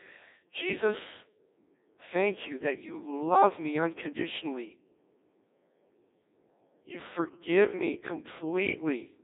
Jesus, thank you that you love me unconditionally. You forgive me completely.